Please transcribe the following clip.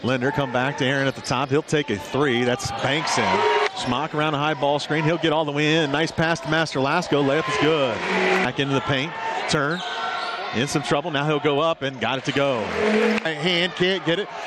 Linder come back to Aaron at the top. He'll take a three. That's Banks in. Schmock around a high ball screen. He'll get all the way in. Nice pass to Master Lasco. Layup is good. Back into the paint. Turn in some trouble. Now he'll go up and got it to go. Right hand can't get it.